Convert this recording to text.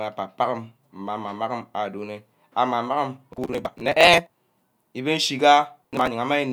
nsort wer anuck utu ayo wor edubor zenh ke ouen ohor aseh, asaga sen ke ren onor aseh, asaga sen ke den onor ke wan wor ouid ined, me sai onorum jage aneh yo yene ajiga zen ke ren omor, imeh rem wor anuck, awor nnege aseh